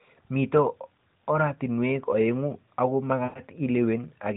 mito ortinwek oeng' aku mekat ilewen